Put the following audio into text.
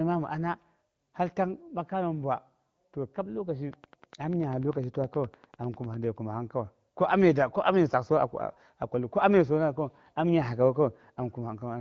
ma mi ana haltang ɓakaiyom ɓwa. to kap tang lokashi am yangha lokashi twa kawai am kumha khimahang kawai, ko am ni da ko an niye saksoi kawai am yangha ka wu kawai am khima ga